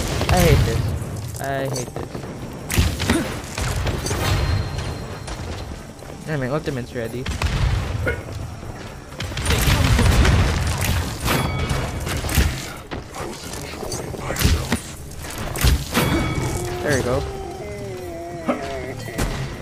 I hate this. I hate this. I the mince ready. There we go.